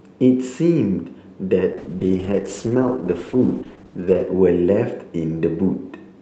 it seemed that they had smelt the food that were left in the boot